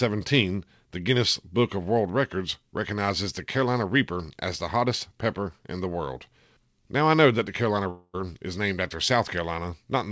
2017, the Guinness Book of World Records recognizes the Carolina Reaper as the hottest pepper in the world. Now I know that the Carolina Reaper is named after South Carolina, not